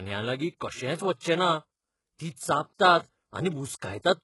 चानयांलागीं कशेंच वच्चेंना. तीं चाबतात आनी बुसकायतात